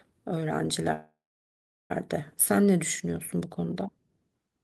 öğrencilerde. Sen ne düşünüyorsun bu konuda?